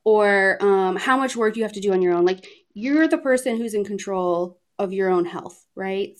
or um, how much work you have to do on your own. Like, you're the person who's in control of your own health, right?